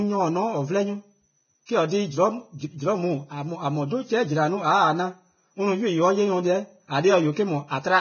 nyor :on :ne-a 'o oor vlehn-a nyor+, eh-: :korn: dhih zean' :daa :a :mor :or 'dhu-a 'chehi' :jela: 'i :mor :a :taa na an no 'yuyu: :daa or 'ye nyor+-' deh, :eh :korn dhih :eh? :a tba